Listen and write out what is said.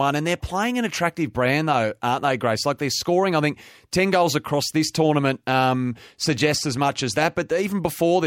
And they're playing an attractive brand, though, aren't they, Grace? Like they're scoring, I think, 10 goals across this tournament um, suggests as much as that. But even before